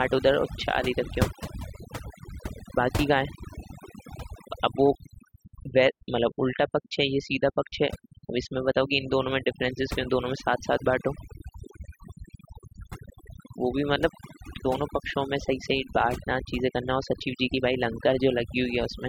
आठ उधर और चार इधर क्यों बाकी कहाँ है अब वो वे मतलब उल्टा पक्ष है ये सीधा पक्ष है अब इसमें बताओ कि इन दोनों में डिफरेंसेस क्यों दोनों में साथ साथ बांटो वो भी मतलब दोनों पक्षों में सही सही बांटना चीजें करना और सचिव जी की भाई लंगर जो लगी हुई है उसमें